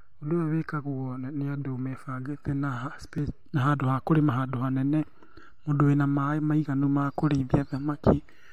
Ũndũ ũyũ wĩkagwo nĩ andũ mebangĩte na handũ ha kũrĩma handũ hanene, mũndũ wĩna maaĩ maiganu makũrĩithia thamaki,